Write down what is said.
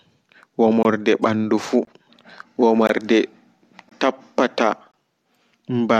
womarde ɓandufu womarde tappata